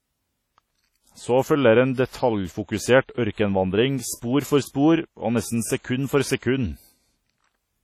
Så følger en detaljfokusert ørkenvandring spor for spor, og nesten sekund for sekund.